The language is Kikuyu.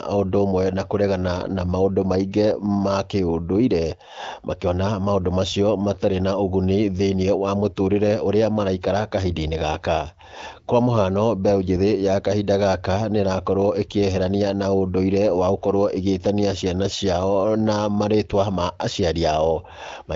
o ũndũ ũmwe na kũregana na maũndũ maingĩ ma kĩũndũire. Makĩona maũndũ macio matarĩ na ũguni thĩiniĩ wa mũtũrĩre ũrĩa maraikara kahinda-inĩ gaka. Kwa mũhano, mbeũ njĩthĩ ya kahinda gaka nĩ ĩrakorwo ĩkĩeherania na ũndũire wa gũkorwo ĩgĩtania ciana ciao na marĩtwa ma aciari ao.